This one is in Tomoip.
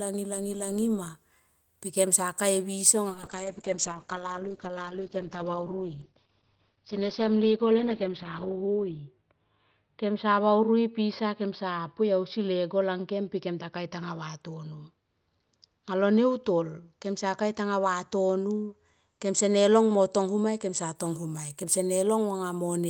langi ma pe kem sa kae visos nga me kakae kesa kala loi kala loi kem ta vaurie sene siam le gol ena ke sa hoho i kem sa vauri i pisa kem sa pol ausi le gol. Ang kem pe kem ta kai tovatono alo ne utoi kai tanga vatono kem sene lang mo tonghum mai kem sene long mo ne